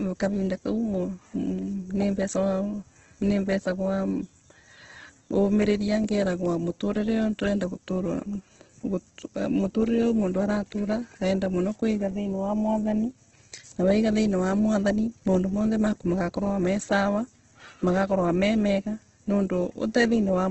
kavinda kau mu ma nivesagwa nivesagwa umiriria ngeragwa muturire uyu ndurenda guturagwa muturire uyu mundu aratura arenda muno kwiiga thiini wa mwathoni na weiga thiini wa mwathani maundu mothe maku magakorwa me sawa magakoragwa me mega tondu ute thiini wa